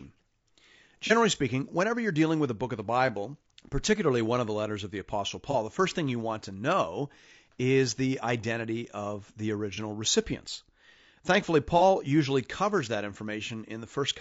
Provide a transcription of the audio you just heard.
Generally speaking, whenever you're dealing with a book of the Bible, particularly one of the letters of the Apostle Paul, the first thing you want to know is the identity of the original recipients. Thankfully, Paul usually covers that information in the first